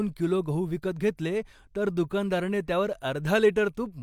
kilo गहू विकत घेतले, तर दुकानदाराने त्यावर अर्धा लिटर तूप